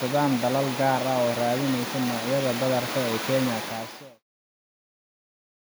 beegsadaan dalal gaar ah oo raadinaya noocyada badarka ee kenya kasoo saarto sida galleyda,